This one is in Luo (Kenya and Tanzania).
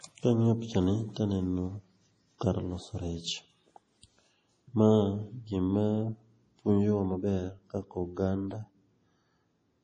King'iyo picha ni taneno kar loso rech. Ma gima puonjowa maber kaka oganda